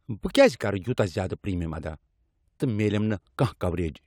بہٕ کیٛازِ كرٕ یوتاہ زیادٕ پریمیم ادا تہٕ میلیم نہٕ كانہہ کوریج ؟